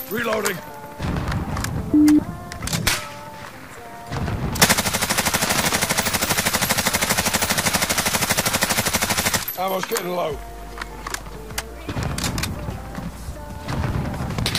Reloading. i Ammo's getting low.